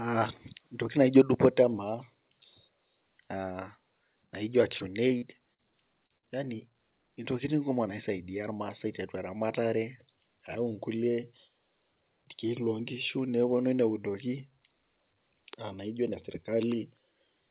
Aa intokitin naijo dupoto emaa, aa naijo action aid yaani, intokitin kumok naisaidia irmaasae teramatare ok nkulie tokitin loo nkishu, nepuonu neudoki. naijo ine sirkali,